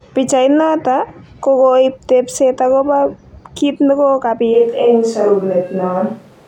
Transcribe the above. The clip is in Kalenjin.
Pichait noto kokokoib tebset okobo kitnekokabit eng sorunet non